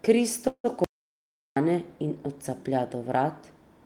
Kristo vstane in odcaplja do vrat,